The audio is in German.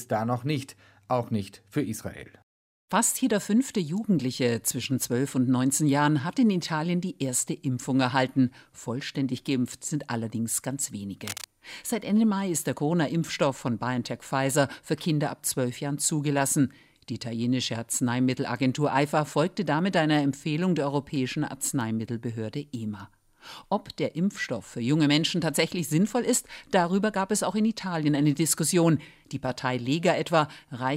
da noch nicht, auch nicht für Israel. Fast jeder fünfte Jugendliche zwischen 12 und 19 Jahren hat in Italien die erste Impfung erhalten. Vollständig geimpft sind allerdings ganz wenige. Seit Ende Mai ist der Corona-Impfstoff von BioNTech Pfizer für Kinder ab 12 Jahren zugelassen. Die italienische Arzneimittelagentur EIFA folgte damit einer Empfehlung der Europäischen Arzneimittelbehörde EMA. Ob der Impfstoff für junge Menschen tatsächlich sinnvoll ist, darüber gab es auch in Italien eine Diskussion. Die Partei Lega etwa reichte